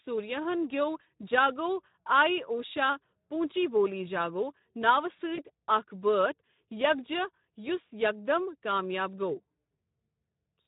سُوریاہَن گیٚوو 'جاگو آئے اوشا پونچی بولی جاگو' ناوٕ سۭتۍ اکھ بٲتھ یکجہ یُس یَک دَم کامیاب گوٚو۔